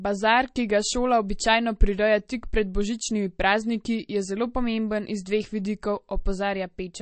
Bazar, ki ga šola običajno prireja tik pred božičnimi prazniki, je zelo pomemben iz dveh vidikov, opozarja Pečan.